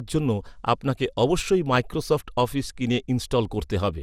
জন্য আপনাকে অবশ্যই মাইক্রোসফট অফিস কিনে ইনস্টল করতে হবে।